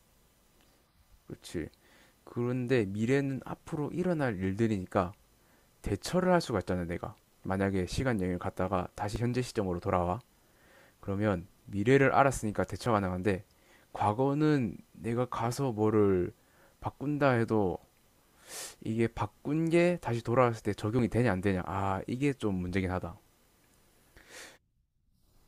그렇지. 그런데 미래는 앞으로 일어날 일들이니까 대처를 할 수가 있잖아, 내가. 만약에 시간 여행을 갔다가 다시 현재 시점으로 돌아와. 그러면 미래를 알았으니까 대처 가능한데 과거는 내가 가서 뭐를 바꾼다 해도 이게 바꾼 게 다시 돌아왔을 때 적용이 되냐 안 되냐. 아, 이게 좀 문제긴 하다.